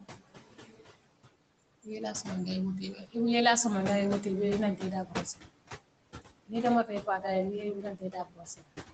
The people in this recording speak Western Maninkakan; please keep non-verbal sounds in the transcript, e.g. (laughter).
(unintelligible) yee yee laa somondaa iwulta bari i wu yyee laa somondaa iwulta ibee yeena ita daa buroossula niŋ i domorta i faata yee wuli yetaa idaa buroossula